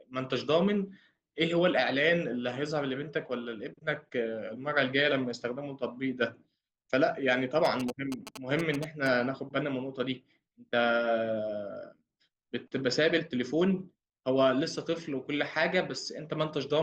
ما انتش ضامن ايه هو الاعلان اللي هيظهر لبنتك ولا لابنك آه، المره الجايه لما يستخدموا التطبيق ده فلا يعني طبعا مهم مهم ان احنا ناخد بالنا من النقطه دي انت بتبقى سايب التليفون هو لسه طفل وكل حاجه بس انت ما انتش ضامن